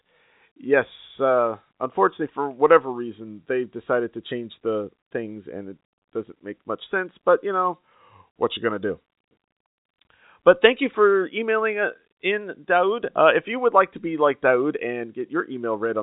yes, uh, unfortunately, for whatever reason, they've decided to change the things and it doesn't make much sense, but you know, what you are gonna do? But thank you for emailing uh, in, Daoud. Uh, if you would like to be like Daoud and get your email read on